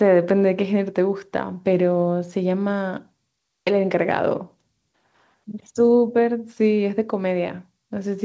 depende de qué género te gusta, pero se llama El Encargado. Súper, sí, es de comedia. No sé